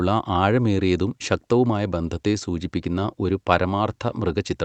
ആഴമേറിയതും ശക്തവുമായ ബന്ധത്തെ സൂചിപ്പിക്കുന്ന ഒരു പരമാർത്ഥ മൃഗചിത്രമാണ്.